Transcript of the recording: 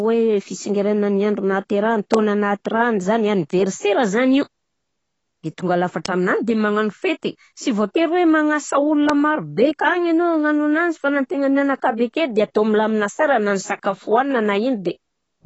hoe fisingeranan'ny andro nahaterahany, taona nahatirahany zany a, aniversera zany a, ny tongalafatra aminany de magnano fety, sy voatery hoe magnasa olona maro be akagny anao agnano ananzy fa na antegna menakavy ake de atao milamina sara na ny sakafo hohanina na ino de